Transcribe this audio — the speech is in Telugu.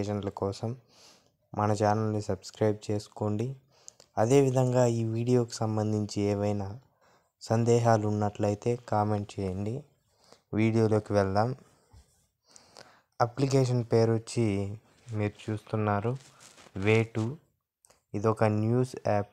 కోసం మన ఛానల్ని సబ్స్క్రైబ్ చేసుకోండి అదేవిధంగా ఈ వీడియోకి సంబంధించి ఏవైనా సందేహాలు ఉన్నట్లయితే కామెంట్ చేయండి వీడియోలోకి వెళ్దాం అప్లికేషన్ పేరు వచ్చి మీరు చూస్తున్నారు వేటు ఇది ఒక న్యూస్ యాప్